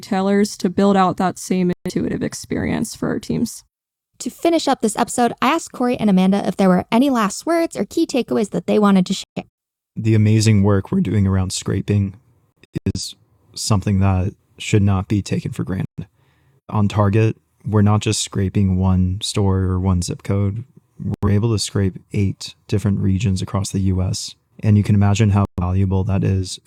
retailers to build out that same intuitive experience for our teams. To finish up this episode, I asked Corey and Amanda if there were any last words or key takeaways that they wanted to share the amazing work we're doing around scraping is something that should not be taken for granted. On Target, we're not just scraping one store or one zip code, we're able to scrape eight different regions across the US. And you can imagine how valuable that is